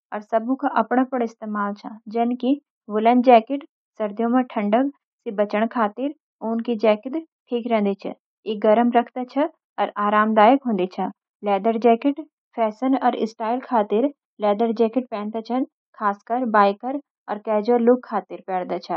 अर सबकै अपण अपण इस्तेमाल छै। जैंकि: वूलन जैकिट – सर्दियों में ठंडक बचण खातिर ऊन की जैकिट ठिकर छन। ई गर्म रखदा अर छ आरामदायक हों दी छन। लेदर जैकिट – फैशन अर स्टाइल खातिर लेदर जैकिट पहरदा छ, खासकर बाइकर अर कैजुअल लुक खातिर पहरेदा छ।